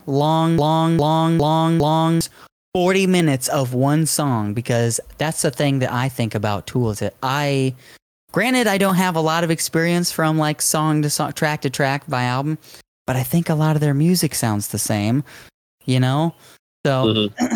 long just 40 minutes of one song because that's the thing that I think about Tool is that I granted I don't have a lot of experience from like song to song track to track by album, but I think a lot of their music sounds the same, you know? So mm-hmm.